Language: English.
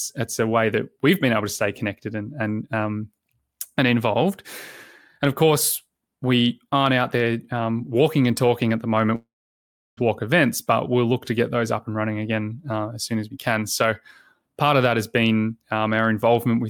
it's a way that we've been able to stay connected and and um, and involved. And of course, we aren't out there um, walking and talking at the moment Walk events, but we'll look to get those up and running again uh, as soon as we can. So part of that has been um, our involvement with